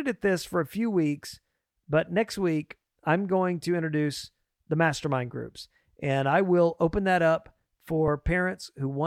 at this for a few weeks, but next week I'm going to introduce the mastermind groups. And I will open that up for parents who want